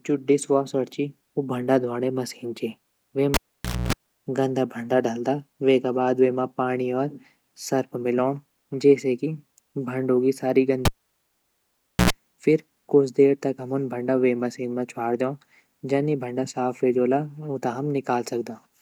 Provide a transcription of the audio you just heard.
जू dish washer ची उ भांडा ध्वोंणे मशीन ची वेमा गंदा भंडा डालदा वेगा बाद वेमा पाणी और सर्फ मिलोंण जैसे की भंडू गी सारी गंदगी फिर कुछ देर तक हमून भंडा वे मशीन म छवाड दयोंण जनी भंडा साफ़ वे जोला ऊँ त हम निकाल सकदा।